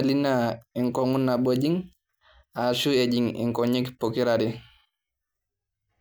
naa enkong'u nabo ejing aashu ejing' inkonyek pokira are